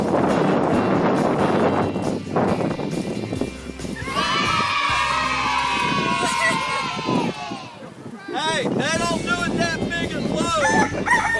that don't do it that big and